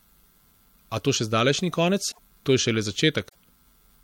A to še zdaleč ni konec, to je šele začetek!